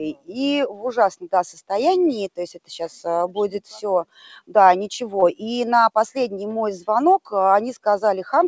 и, и в ужасном, да, состоянии, то есть это сейчас это а, будет все, да, ничего. И на последний мой звонок они сказали хамски,